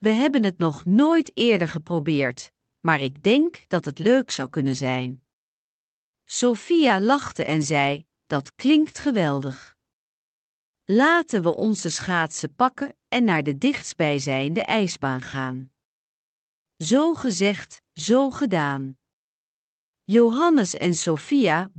We hebben het nog nooit eerder geprobeerd, maar ik denk dat het leuk zou kunnen zijn. Sophia lachte en zei: Dat klinkt geweldig. Laten we onze schaatsen pakken en naar de dichtstbijzijnde ijsbaan gaan. Zo gezegd, zo gedaan. Johannes en Sophia